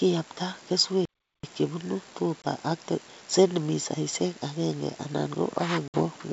kiyapta keswekchebunu tuta eng sentimitaisiek akenge anan ko aeng kwo